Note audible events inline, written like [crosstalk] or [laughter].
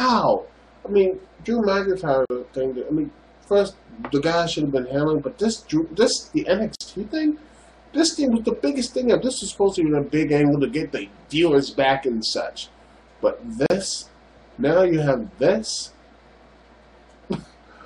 wow. I mean, Drew McIntyre thing. I mean, first the guy should have been handling, but this this the NXT thing, this thing was the biggest thing. Ever. This was supposed to be a big angle to get the viewers back and such, but this now you have this. [laughs]